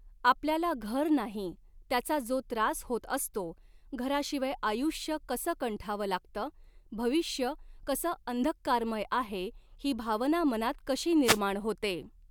आपल्याला घर नाही, त्याचा जो त्रास होत असतो, घराशिवाय आयुष्य कसं कंठावं लागतं, भविष्य कसं अंधःकारमय आहे, ही भावना मनात कशी निर्माण होते.